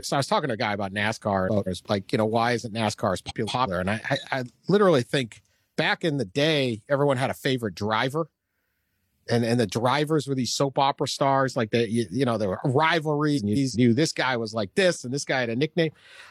so I was talking to a guy about NASCAR. about like you know why isn't NASCAR as popular? And I, I, I literally think back in the day, everyone had a favorite driver, and and the drivers were these soap opera stars. Like that, you, you, know, there were rivalries, and you knew this guy was like this, and this guy had a nickname.